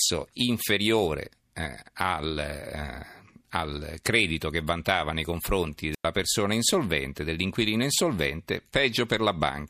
inferiore eh, al, eh, al credito che vantava nei confronti della persona insolvente, dell'inquilino insolvente, peggio per la banca,